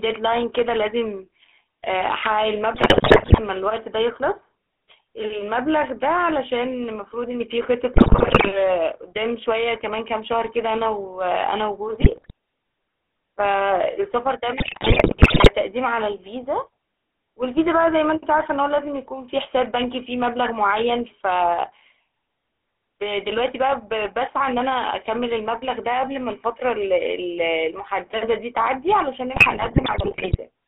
ديدلاين كده لازم آه، احقق المبلغ ده قبل ما الوقت ده يخلص المبلغ ده علشان المفروض ان في خطة سفر آه، قدام شوية كمان كام شهر كده انا وانا وجوزي فالسفر ده محتاج آه، تقديم على الفيزا والفيزا بقى زي ما انت عارفة ان هو لازم يكون في حساب بنكي فيه مبلغ معين ف ب- دلوقتي بقى ب- بسعى ان انا اكمل المبلغ ده قبل ما الفترة ال- ال- المحددة دي تعدي علشان نلحق نقدم على الفيزا